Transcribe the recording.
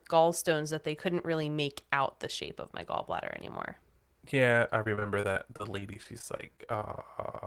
gallstones that they couldn't really make out the shape of my gallbladder anymore. Yeah, I remember that. The lady, she's like, um,